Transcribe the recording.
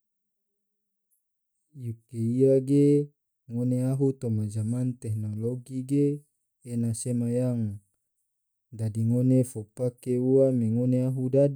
Yuke ia ge ngone ahu toma zaman teknologi ge ena sema yang, dadi ngone fo pake ua me ngone ahu